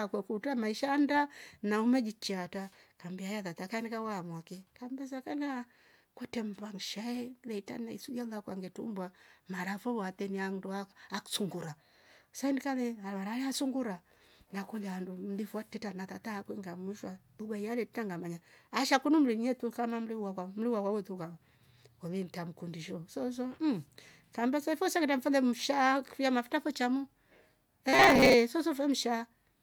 kwakutoa maisha ndaa na umaji chata kamgaia ngata kanigowa umwake ngambisa fanya kwete mbangushae leitame sulia mlanglwa kwange tumbua marafu watenyandwa asksungura serkale hararaia sungura na kuliando mlifo warteta nakata konga mlishwa ubahia nete ngamanya ashakunu mvenye tukama mria wa kwa mria wawe tukame kwani mtam kundizshoo zozo mhh kamba semfesa sana ndamfale mmsha kwia mafuta fucham mhh ehh ehh souzuzu vomsha.